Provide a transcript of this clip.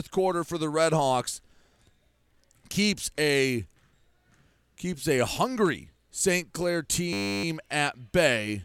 quarter for the Redhawks keeps a keeps a hungry St. Clair team at bay